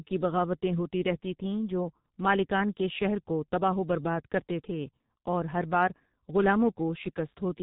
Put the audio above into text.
کی بغاوتیں ہوتی رہتی تھیں جو مالکان کے شہر کو تباہ و برباد کرتے تھے اور ہر بار غلاموں کو شکست ہوتی